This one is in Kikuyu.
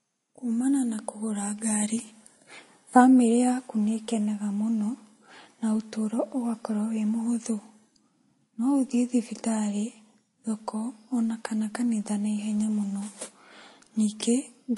Kumana na kũgũra ngari, bamĩrĩ yaku nĩ ĩkenaga mũno na ũtũro ũgakorwo wĩ mũhũthũ. No ũthiĩ thibitarĩ, thoko ona kana kanitha na ihenya mũno. Ningĩ